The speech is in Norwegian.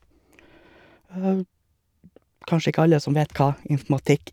Kanskje ikke alle som vet hva informatikk